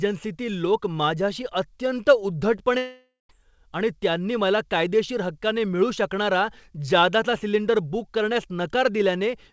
एजन्सीतील लोक माझ्याशी अत्यंत उद्धटपणे आणि त्यांनी मला कायदेशीर हक्काने मिळू शकणारा जादाचा सिलिंडर बुक करण्यास नकार दिल्याने